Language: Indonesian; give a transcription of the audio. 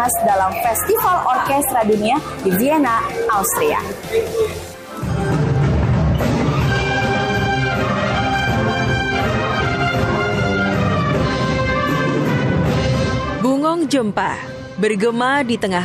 emas dalam Festival Orkestra Dunia di Vienna, Austria. Jempa bergema di tengah